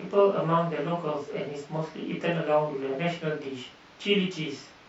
staple among the locals and is mostly eaten along with their national dish chilli cheese